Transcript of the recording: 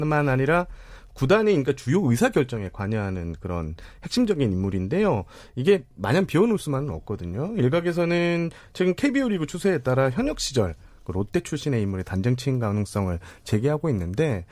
아니라 구단이 그러니까 주요 의사 결정에 관여하는 그런 핵심적인 인물인데요. 이게 마냥 비워놓을 수만은 없거든요. 일각에서는 최근 KBO 리그 추세에 따라 현역 시절 그 롯데 출신의 인물의 단정치인 가능성을 제기하고 있는데